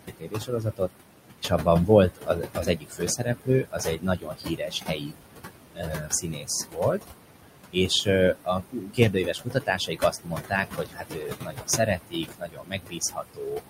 egy tévésorozatot, és abban volt az, az egyik főszereplő, az egy nagyon híres helyi színész volt, és a kérdőíves kutatásaik azt mondták, hogy hát ő nagyon szeretik, nagyon megbízható,